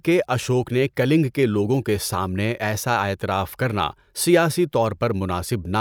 کہ اشوک نے کَلنگ کے لوگوں کے سامنے ایسا اعتراف کرنا سیاسی طور پر مناسب نہ